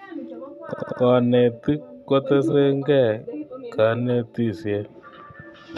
kanetik kotesei enge kanetisiet